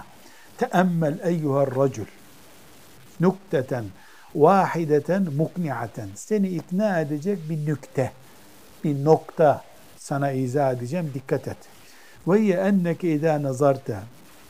teemmel eyyuhar racul nükteten vahideten mukniaten. Seni ikna edecek bir nükte, bir nokta sana izah edeceğim. Dikkat et. Ve ye enneke idâ nazarte.